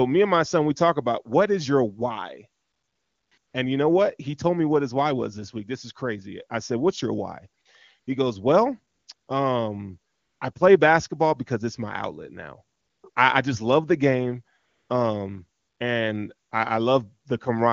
me and my son, we talk about what is your why? And you know what? He told me what his why was this week. This is crazy. I said, What's your why? He goes, Well, um, I play basketball because it's my outlet now. I, I just love the game. Um, and I, I love the camaraderie